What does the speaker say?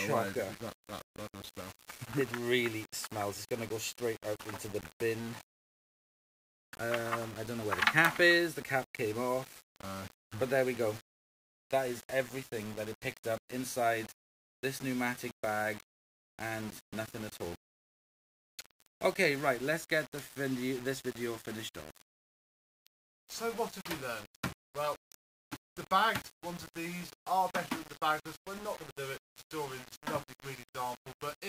chocker. That, that, that does smell. it really smells. It's going to go straight out into the bin. Um, I don't know where the cap is. The cap came off. Uh. But there we go. That is everything that it picked up inside this Numatic bag and nothing at all. Okay, right, let's get the video, this video finished off. So what have we learned? Well, the bagged ones of these are better than the bagless. We're not going to do it to Dorian's lovely green example, but